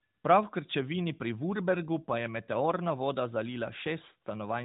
Prav v Krčevini pri Vurbergu pa je meteorna voda zalila šest